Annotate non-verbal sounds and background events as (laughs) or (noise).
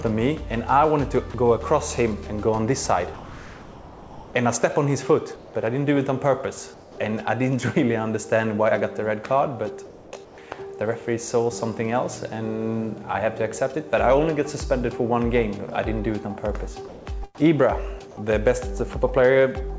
of me and I wanted to go across him and go on this side. And I step on his foot, but I didn't do it on purpose and I didn't (laughs) really understand why I got the red card, but the referee saw something else and I had to accept it, but I only get suspended for one game. I didn't do it on purpose. Ibra, the best football player